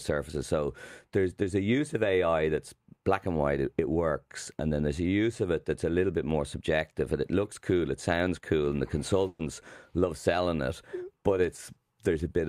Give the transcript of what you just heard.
surfaces. So there's there's a use of AI that's black and white, it, it, works, and then there's a use of it that's a little bit more subjective, and it looks cool, it sounds cool, and the consultants love selling it, but it's there's a bit